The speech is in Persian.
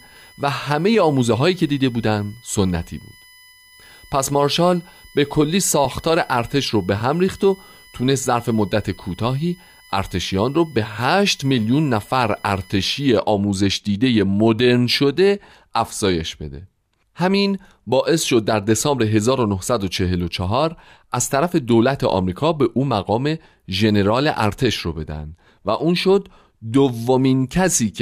و همه آموزه هایی که دیده بودن سنتی بود پس مارشال به کلی ساختار ارتش رو به هم ریخت و تونست ظرف مدت کوتاهی ارتشیان رو به 8 میلیون نفر ارتشی آموزش دیده مدرن شده افزایش بده همین باعث شد در دسامبر 1944 از طرف دولت آمریکا به او مقام ژنرال ارتش رو بدن و اون شد دومین کسی که